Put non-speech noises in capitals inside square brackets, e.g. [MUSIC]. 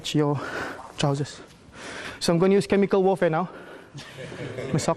your trousers. So I'm gonna use chemical warfare now. [LAUGHS] my socks,